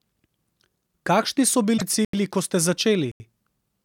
Kakšni so cilji, ko ste začeli?